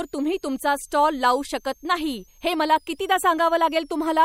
तुम्ही तुमचा स्टॉल लावू शकत नाही हे मला कितीदा सांगावं लागेल तुम्हाला?